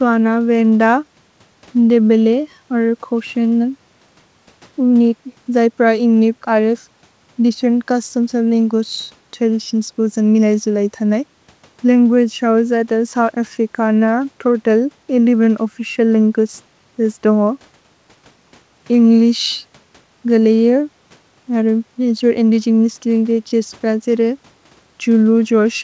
Sauna, Venda, Ndebele, और कोशियन, उनिक, जैपरा, इंग्लिक, आरेफ। डिस्टेंट कास्तंस लिंगोड्ड ट्रेडिशन स्पूर्जन मिलाई जुलाई थानाई। लिंग्गोड